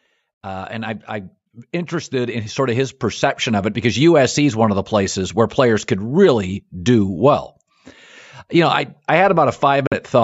Uh, and I, I interested in sort of his perception of it because USC is one of the places where players could really do well you know, I, I had about a five minute